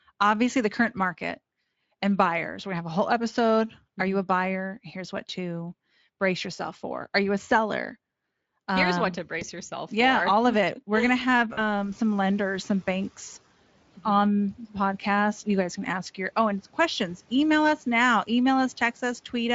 obviously the current market and buyers. We're going to have a whole episode. Are you a mm-hmm. buyer? Here's what to brace yourself for. Are you a seller? Here's um, what to brace yourself for. Yeah, all of it. We're going to have um, some lenders, some banks mm-hmm. on the podcast. You guys can ask your oh and questions. Email us now. Email us, text us, tweet